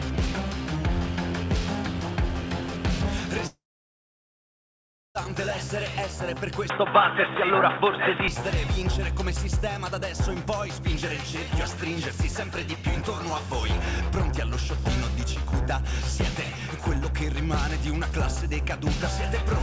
Nonostante l'essere, essere per questo battersi Allora forse esistere, vincere come sistema Da adesso in poi spingere il cerchio a stringersi Sempre di più intorno a voi Pronti allo sciottino di cicuta Siete quello che rimane di una classe decaduta Siete